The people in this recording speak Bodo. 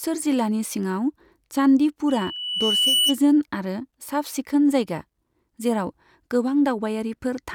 जिल्लानि सिङाव चान्दीपुरआ दरसे गोजोन आरो साफ सिखोन जायगा, जेराव गोबां दावबायारिफोर